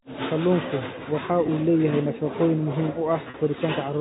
Kalluunku waxa uu leeyahay nafaqooyin muhiim u ah koritaanka